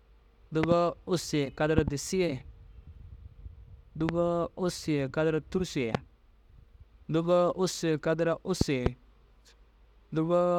dûba ussu ye kadara disii ye, dûba ussu ye tûrusu ye, dûba ussu ye kadara ussu ye, dûba